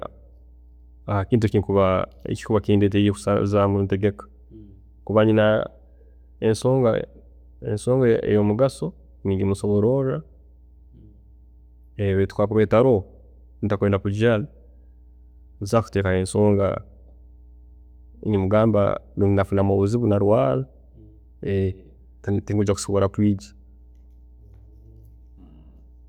hakintu ekikuba kindetiire kusazaamu entegeka. Kuba nyina ensonga eyomugaso ningimusobororra, beitu kakuba etaroho, ntakwenda kujyaayo, nsobola kuteekaho ensonga, nimugamba nafunamu obuzibu narwaara ehh tinkujya kusobola kwiija